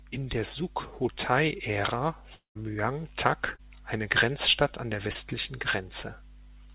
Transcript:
In der Sukhothai Ära "Müang" Tak eine Grenzstadt an der westlichen Grenze.